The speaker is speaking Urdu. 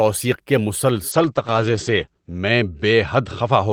توثیق کے مسلسل تقاضے سے میں بے حد خفا ہو